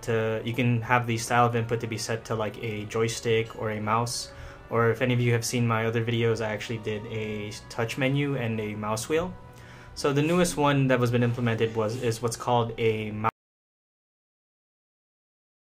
to, you can have the style of input to be set to like a joystick or a mouse, or if any of you have seen my other videos, I actually did a touch menu and a mouse wheel. So the newest one that was been implemented was is what's called a mouse